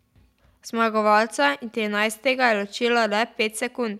Zmagovalca in trinajstega je ločilo le pet sekund.